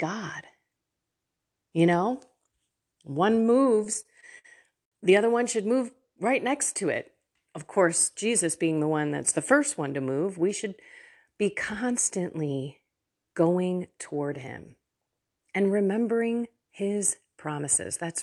God. You know? One moves, the other one should move right next to it. Of course, Jesus being the one that's the first one to move, we should be constantly going toward him and remembering his promises. That's